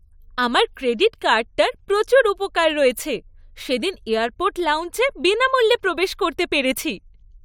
আমার ক্রেডিট কার্ডটার প্রচুর উপকার রয়েছে। সেদিন এয়ারপোর্ট লাউঞ্জে বিনামূল্যে প্রবেশ করতে পেরেছি।